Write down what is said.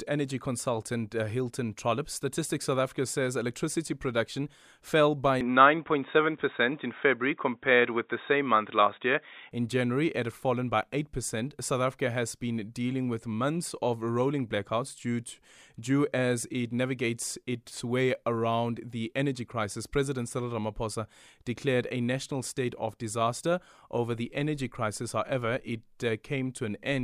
energy consultant uh, Hilton Trollip. Statistics South Africa says electricity production fell by 9.7% in February compared with the same month last year. In January, it had fallen by 8%. South Africa has been dealing with months of rolling blackouts due, to, due as it navigates its way around the energy crisis. President Cyril Ramaphosa declared a national state of disaster over the energy crisis. However, it uh, came to an end